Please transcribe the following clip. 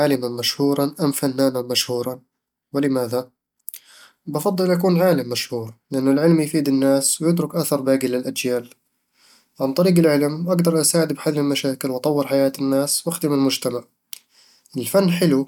عالمًا مشهورًا أم فنانًا مشهورًا؟ ولماذا؟ بفضّل أكون عالم مشهور، لأنه العلم يفيد الناس ويترك أثر باقي للأجيال عن طريق العلم، أقدر أساعد بحل المشاكل وأطور حياة الناس وأخدم المجتمع الفن حلو،